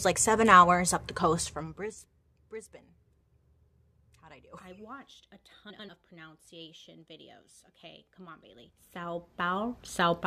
like seven hours up the coast from Bris- Brisbane how'd I do? I watched a ton of pronunciation videos. Okay, come on, Bailey. Sao Paulo, Sao